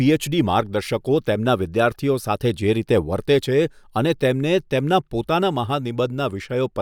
PhD માર્ગદર્શકો તેમના વિદ્યાર્થીઓ સાથે જે રીતે વર્તે છે અને તેમને તેમના પોતાના મહાનિબંધના વિષયો